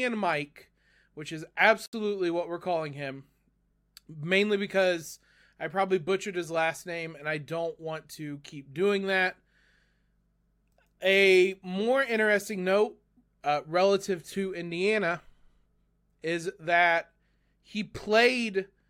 Mike, which is absolutely what we're calling him, mainly because I probably butchered his last name and I don't want to keep doing that. A more interesting note uh, relative to Indiana is that he played